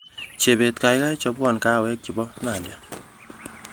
Chebet kaikai chobwo kahawek chebo Malia